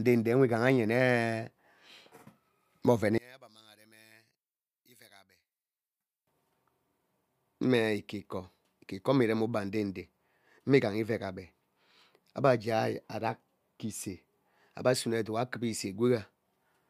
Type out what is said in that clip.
ndeden nnwe ighanyene me oven we ebe ammang erem ee iveg ebe mme ikikor ikikor mme ivem ugba ndede emmegha iveg ebe ebe gee arag ke isee gwega